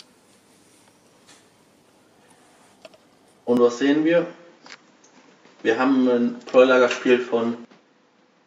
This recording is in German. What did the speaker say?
und was sehen wir? Wir haben ein Pro-Lagerspiel von